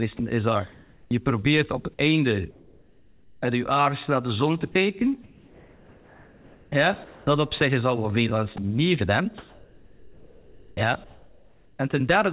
is dat, je probeert op het einde uit je aardig naar de zon te kijken. Ja? Dat op zich is al voor veel niet evident. Ja. En ten derde,